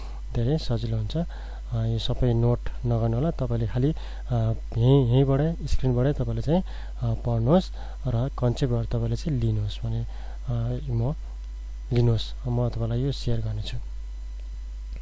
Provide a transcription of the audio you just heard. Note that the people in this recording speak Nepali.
धेरै सजिलो हुन्छ यो सबै नोट नगर्नु होला तपाईँले खालि यहीँ यहीँबाटै स्क्रिनबाटै तपाईँले चाहिँ पढ्नुहोस् र कन्सेप्टहरू तपाईँले चाहिँ लिनुहोस् भने म लिनुहोस् म तपाईँलाई यो सेयर गर्नेछु